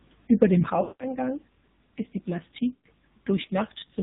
Über dem Haupteingang ist die Plastik „Durch Nacht zum